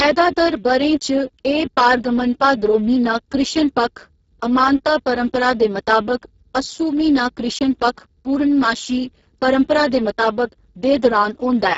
जैदातर ब'रें च, एह्‌‌ पारगमन भाद्रो म्हीना कृष्ण पक्ख, अमांता परंपरा दे मताबक, अस्सू म्हीना कृष्ण पक्ख पूरणमाशी परंपरा दे मताबक, दे दुरान होंदा